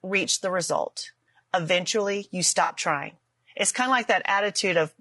reach the result, eventually you stop trying. It's kind of like that attitude of